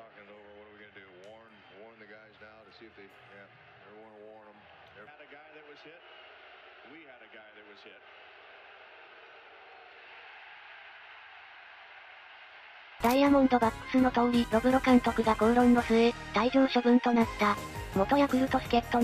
ダイヤモンドバックスの通り、ロブロ監督が口論の末、退場処分となった。元ヤクルト助っ人